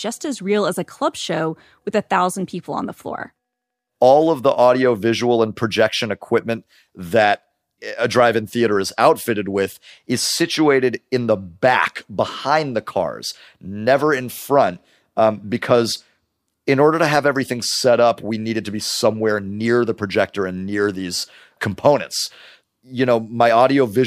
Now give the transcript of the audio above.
just as real as a club show with a thousand people on the floor. All of the audio, visual, and projection equipment that a drive in theater is outfitted with is situated in the back behind the cars, never in front, um, because in order to have everything set up, we needed to be somewhere near the projector and near these components you know, my audio visual